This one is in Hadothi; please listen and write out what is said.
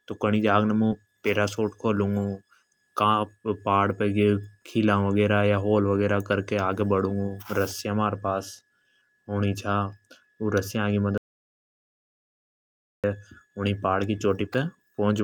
तो पेरासूट है खोलूँगो। का पे आगे बड़बा कान ने खिला गाडुनगो। अर रस्सियाँ मार पास होनी चा जन की मदद पहाड़ के उपर चढ़बा